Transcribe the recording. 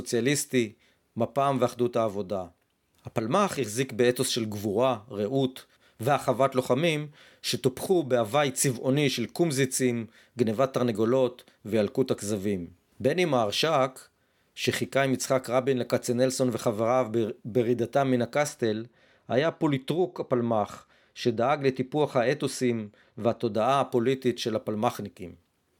סוציאליסטי, מפ"ם ואחדות העבודה. הפלמ"ח החזיק באתוס של גבורה, רעות, והחוות לוחמים, שטופחו בהוואי צבעוני של קומזיצים, גנבת תרנגולות וילקוט הכזבים. בני מהרש"ק, שחיכה עם יצחק רבין לכצנלסון וחבריו ברידתם מן הקסטל, היה פוליטרוק הפלמ"ח, שדאג לטיפוח האתוסים והתודעה הפוליטית של הפלמ"חניקים.